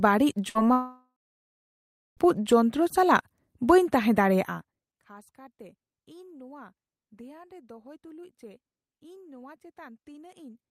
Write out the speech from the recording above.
ᱵᱟᱹᱲᱤᱡ ᱡᱚᱢᱟᱜ ᱨᱟᱹᱯᱩᱫ ᱡᱚᱱᱛᱨᱚ ᱥᱟᱞᱟᱜ ᱵᱟᱹᱧ ᱛᱟᱦᱮᱸ ᱫᱟᱲᱮᱭᱟᱜᱼᱟ, ᱠᱷᱟᱥ ᱠᱟᱨᱛᱮ ᱤᱧ ᱱᱚᱶᱟ ᱫᱷᱮᱭᱟᱱ ᱨᱮ ᱫᱚᱦᱚᱭ ᱛᱩᱞᱩᱡ ᱡᱮ ᱤᱧ ᱱᱚᱣᱟ ᱪᱮᱛᱟᱱ ᱛᱤᱱᱟᱹᱜ ᱤᱧ